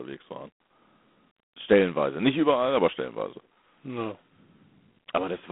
unterwegs waren. Stellenweise. Nicht überall, aber stellenweise. Ja. Aber das